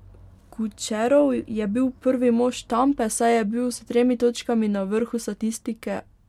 Kučerov je bil prvi mož Tampe, saj je bil s tremi točkami na vrhu statistike